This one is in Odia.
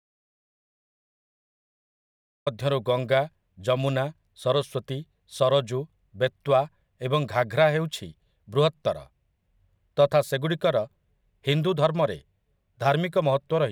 ମଧ୍ୟରୁ ଗଙ୍ଗା, ଯମୁନା, ସରସ୍ୱତୀ, ସରଜୁ, ବେତ୍ୱା, ଏବଂ ଘାଘ୍ରା ହେଉଛି ବୃହତ୍ତର, ତଥା ସେଗୁଡ଼ିକର ହିନ୍ଦୁ ଧର୍ମରେ ଧାର୍ମିକ ମହତ୍ତ୍ୱ